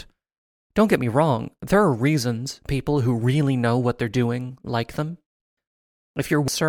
Don't get me wrong, there are reasons people who really know what they're doing like them. If you're